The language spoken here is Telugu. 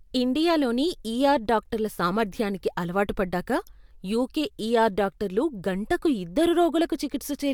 ఇండియాలోని ఈఆర్ డాక్టర్ల సామర్థ్యానికి అలవాటుపడ్డాక, యుకె ఈఆర్ డాక్టర్లు గంటకు ఇద్దరు రోగులకు చికిత్స